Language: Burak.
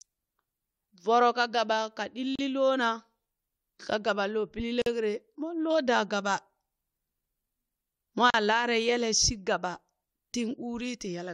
voro ka gaba ka ɗilli loona, ka gaban loo pili lekre mon lo da gaɓa mwa lare yel shi gaɓa tin uri ti yele